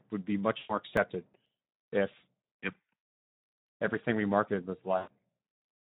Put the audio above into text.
would be much more accepted if yep. everything we marketed was like,